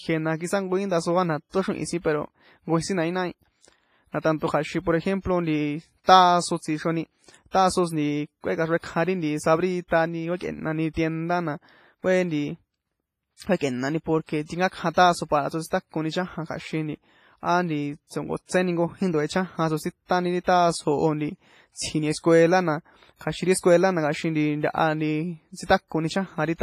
ijiena quizá nkoin ndasoa na tóxrihin sin pero nkojin sin na í náhí na tanto kja̱xin por ejemplo tázo tazos kuékaxrjekjan ri sabrita ri ó kuékꞌe̱nani tienda na kue nti kuékꞌe̱nani porque tinkákjan tazo pa tsotsítakoni chajan kja̱xin á nti tso̱nkotséni nkojin ndoe chajan tsotsítani ri tazo o̱ nti tsji̱ni escuela na kja̱xin ri escuela na kja̱xin ntaha nti tsítakoni chajan ri